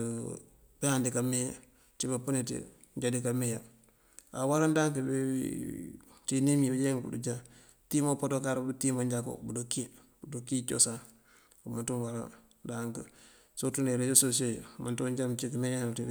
ñaan dika mee ţí papëni ţí njá dika meeya. Awará ndáak ţí inim yí badeenk bëjá pëtúman upaţ bakáaţ bëtíim banjaká bëdukí bëdukí cosan wú mënţëwuŋ wará ndank. Surëtú ná ireso sosiyo yí yëmënţ yuŋ já mëncí këneejan yul ţí